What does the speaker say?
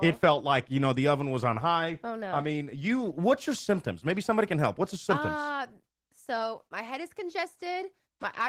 It felt like you know the oven was on high. Oh no! I mean, you. What's your symptoms? Maybe somebody can help. What's the symptoms? Uh, so my head is congested. My